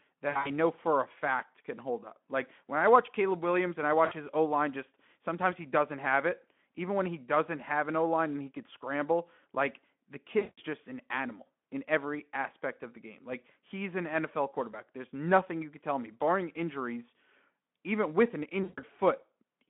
that I know for a fact can hold up. Like when I watch Caleb Williams and I watch his O line, just sometimes he doesn't have it. Even when he doesn't have an O line and he could scramble, like the kid just an animal in every aspect of the game. Like he's an NFL quarterback. There's nothing you could tell me, barring injuries even with an injured foot,